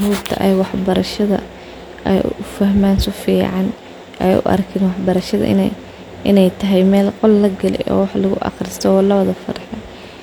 carurta ay wax barasha ay ufahman si fican ay uarkin wax barshada in ay tahay mel qol lagale wax luguaqrsite luguwada farxo